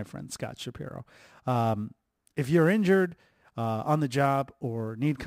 friend Scott Shapiro. Um, if you're injured, uh, on the job or need